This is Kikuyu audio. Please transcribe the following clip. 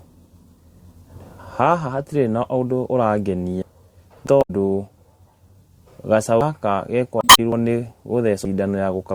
haha hatirĩ na ũndũ ũrangenia, tondũ gacaũ gaka gakũagĩrĩirwo nĩ gũcethwo cindano ya